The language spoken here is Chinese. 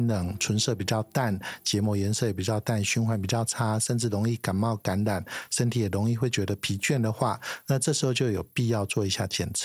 冷，唇色比较淡，结膜颜色也比较淡，循环比较差，甚至容易感冒感染，身体也容易会觉得疲倦的话，那这时候就有必要做一下检